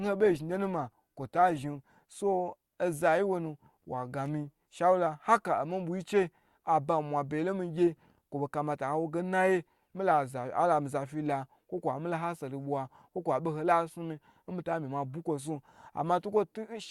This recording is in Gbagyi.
n hobo zhin lonu ma kwo ta zhin so oza yi wonu wagani shawula haka omi bwigyi che aba mwa bege lo nmigye kwo boi kamata awo nge ala mi zafi la ko kwa mila aseli bwa kwo kwa boh la snu mi n mi ta mi ma bwi ko sin, kuma ntukwo tu n